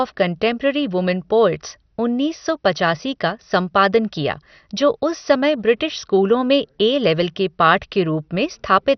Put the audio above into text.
of contemporary women poets, उन्नीस सौ पचासी का संपादन किया, जो उस समय ब्रिटिश स्कूलों में ए लेवल के पाठ के रूप में स्थापित